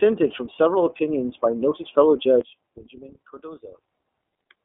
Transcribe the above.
dissented from several opinions by noted fellow judge Benjamin Cardozo.